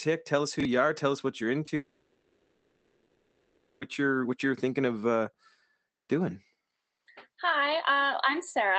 tick. Tell us who you are. Tell us what you're into. what you're what you're thinking of uh, doing. Hi, uh, I'm Sarah,